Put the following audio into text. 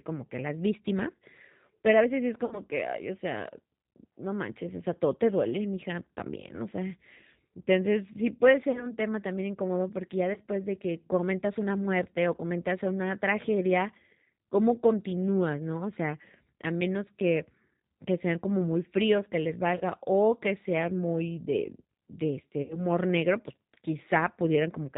como que las víctimas, pero a veces es como que, ay, o sea, no manches, o sea, todo te duele, mija, también, o sea. Entonces, sí puede ser tema también incómodo porque ya después de que comentas una muerte o comentas una tragedia, ¿cómo continúas, no? O sea, a menos que, que sean como muy fríos, que les valga, o que sean muy de, de, este, humor negro, pues quizá pudieran como que